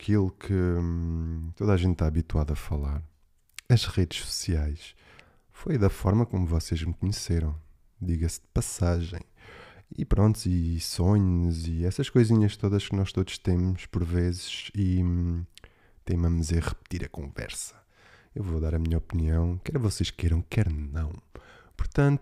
aquilo que hum, toda a gente está habituada a falar: as redes sociais. Foi da forma como vocês me conheceram, diga-se de passagem. E pronto, e sonhos e essas coisinhas todas que nós todos temos por vezes e hum, é repetir a conversa. Eu vou dar a minha opinião, quer vocês queiram, quer não. Portanto,